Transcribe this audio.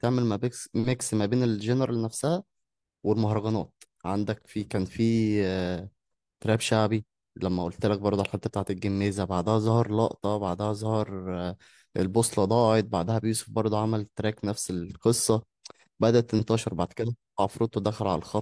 تعمل ما بيكس... ميكس ما بين الجنرال نفسها والمهرجانات عندك في كان في تراب شعبي لما قلت لك برضه على الحته بتاعت الجميزه بعدها ظهر لقطه بعدها ظهر آه، البوصله ضاعت بعدها بيوسف برضه عمل تراك نفس القصه بدات تنتشر بعد كده عفروتو دخل على الخط